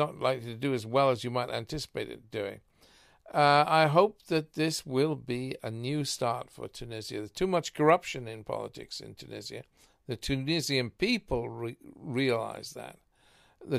not likely to do as well as you might anticipate it doing. Uh, I hope that this will be a new start for Tunisia. There's too much corruption in politics in Tunisia. The Tunisian people re- realize that. The